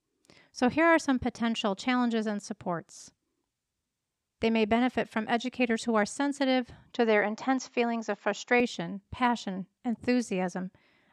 So, here are some potential challenges and supports. They may benefit from educators who are sensitive to their intense feelings of frustration, passion, enthusiasm,